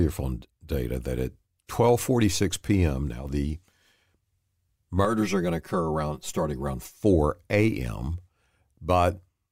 phone data that at 12:46 p.m. now the Murders are going to occur around starting around 4 a.m., but